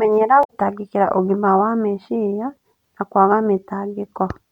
Menyera gũtangĩkĩra ũgima wa meciria na kwaga mĩtangĩko